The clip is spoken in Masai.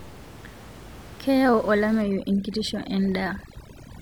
Keyau olameyu enkitisho edaa